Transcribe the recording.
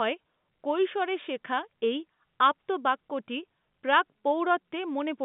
হয় কৈশোরে শেখা এই আপ্তবাক্যটি প্রাকপ্রৌঢ়ত্বে মনে